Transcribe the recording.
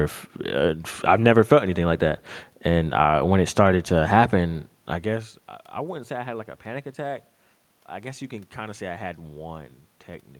uh, I've never felt anything like that. And uh, when it started to happen, I guess I, I wouldn't say I had like a panic attack. I guess you can kind of say I had one technically,